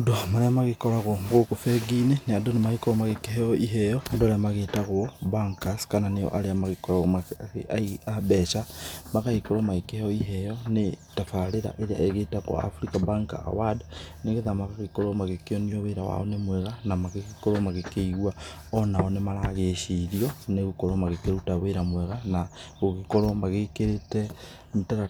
marĩa magĩkoragwo gũkũ bengi-inĩ, andũ nĩ magĩkoragwo magĩkĩheo iheo andũ arĩa magĩtagwo bankers kana nĩ arĩa magĩkoragwo aigi a mbeca, magagĩkorwo magĩkĩheo iheo nĩ tabarĩra ĩrĩa ĩgĩtagwo Africa banker award nĩgetha magagĩkorwo magĩkĩonio wĩra wao nĩ mwega na magĩkorwo magĩkĩigua o nao nĩ maragĩcirio nĩ gũkorwo nĩ magĩkĩruta wĩra mwega na gũgĩkorwo magĩkĩrĩte mĩtaratara